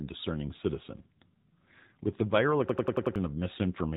and discerning citizen. With the viral explosion of misinformation,